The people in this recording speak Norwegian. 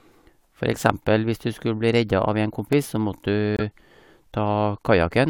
For eksempel hvis du skulle bli reddet av en kompis, så måtte du ta kajaken...